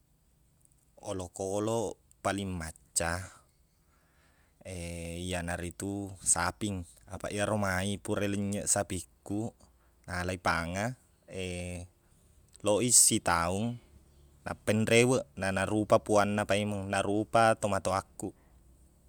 Olokkoloq paling macca iyanaritu saping. Apaq iyero mai pura lennyeq sapikku, nalai panga, loq i sitaung nappai nreweq. Na narupai puanna paimeng. Narupa to matoakkuq.